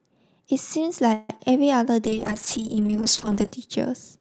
it seems like every other day I see emails from the teachers